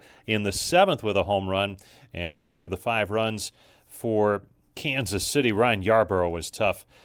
in the seventh with a home run, and the five runs for Kansas City. Ryan Yarbrough was tough